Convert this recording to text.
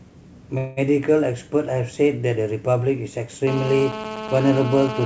medical expert have said that the Republic is extremely vulnerable to the virus